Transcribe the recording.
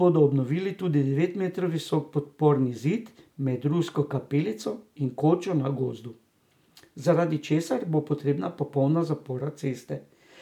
bodo obnovili tudi devet metrov visok podporni zid med Rusko kapelico in Kočo na Gozdu, zaradi česar bo potrebna popolna zapora ceste.